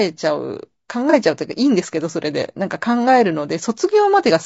えちゃう、考えちゃうというかいいんですけど、それで。なんか考えるので、卒業までが